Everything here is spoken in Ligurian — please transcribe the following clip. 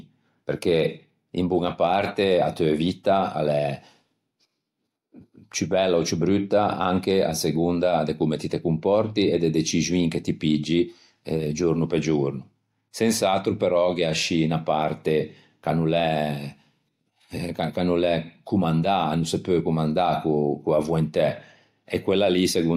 perché in boña parte a teu vitta a l'é ciù bella ò ciù brutta anche à segonda de comme ti te comporti e de decixioin che ti piggi giorno pe giorno. Sens'atro però gh'è ascì unna parte ch'a no l'é commandâ a no se peu commandâ co co-a voentæ e quella lì segondo